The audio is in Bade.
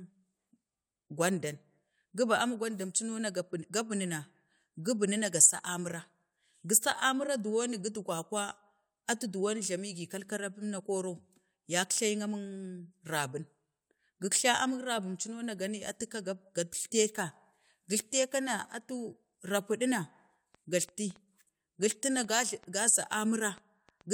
gwandan, gəban amik gwandon cuna na gabu, gabuni na, gəbunu na ga sec aminnu, pura, gəsa aminu kg, dowan gitgokwa, atu do wan gla mugi kakkala pumna, koro yak laying amign rabin, gikja amik rabim cu no ha, ga ne atu ka gast teeka, gest teeka na atu rappu da na, gatti, gasttina zai aminra